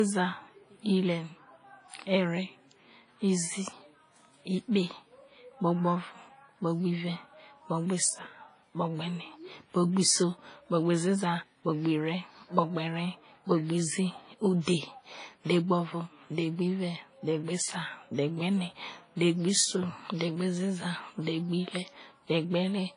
ezeza ihre eree, izii ikpe gbo o̱vo kpe gbo ive kpe gbo esa kpe gbo ene kpe gbo iso kpe gbo ezeza lane gbo izii udhe dhe gbo ovo dhe gbo̱ ivi dhe gbo esa dhe gbo ene dhe gbo iso dhe ezeza dhe gbo ihre dhe gbo eree